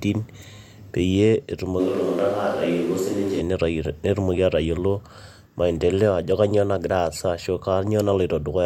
peyie etumoki iltung'anak aatayiolo siininche netumoki aatayiolo maendeleo ajo kanyioo nagira aasa ashuu kanyioo naloito dukuya